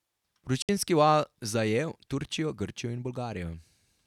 Vročinski val zajel Turčijo, Grčijo in Bolgarijo.